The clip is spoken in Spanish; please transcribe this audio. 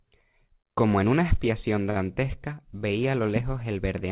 como en una expiación dantesca, veía a lo lejos el verdeante